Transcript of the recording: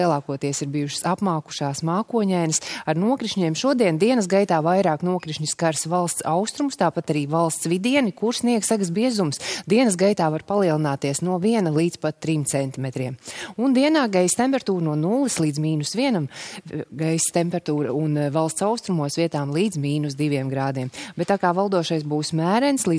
lielākoties ir bijušas apmākušās mākoņēnas ar nokrišņiem. Šodien dienas gaitā vairāk nokrišņi skars valsts austrums, tāpat arī valsts vidieni, kur sniegs sagas biezums dienas gaitā var palielināties no 1 līdz pat 3 centimetriem. Un dienā gaisa temperatūra no 0 līdz mīnus 1, gaisa temperatūra un eh, valsts austrumos vietām līdz mīnus 2 grādiem. Bet tā kā valdošais būs mērens, līdz